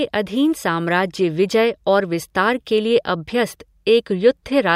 अधीन साम्राज्य विजय और विस्तार के लिए अभ्यस्त एक युद्ध